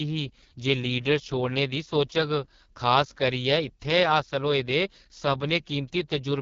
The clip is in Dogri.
ही जे लीडर छोड़ने दी सोचग, खास करियै इत्थै हासल होए दे सभनें कीमती तजुर्बें